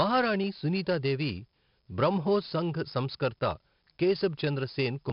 మహారాణి సునీతి దేవి బ్రహ్మో సంఘ సంస్కర్త కేశబ్ చంద్ర సేన్